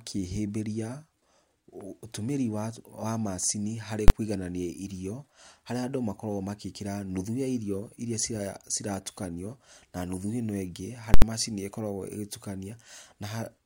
makĩhĩbĩria ũtũmĩri wa wa macini harĩ kwĩiganania irio, harĩa andũ makoragwo magĩkĩra nuthu yario iria ciya iria ciratukanio, na nuthu ĩno angĩ, harĩa macini ĩkoragwo ĩgĩtukania, naha